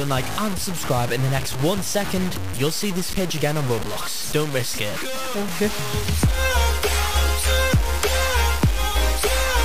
like and subscribe in the next one second, you'll see this page again on Roblox. Don't risk it. Okay.